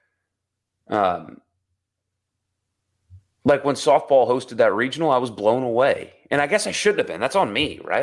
Um, like when softball hosted that regional, I was blown away, and I guess I shouldn't have been. That's on me, right?